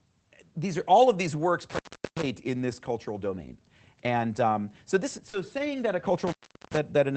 these are all of these works in this cultural domain. And um, so this, so saying that a cultural that, that an